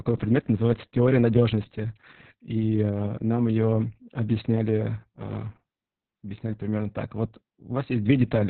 такой предмет, называется «Теория надежности», и а, нам ее объясняли, а, объясняли примерно так. Вот у вас есть две детали,